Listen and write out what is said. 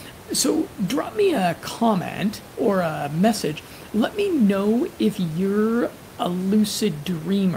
So, drop me a comment or a message. Let me know if you're a lucid dreamer,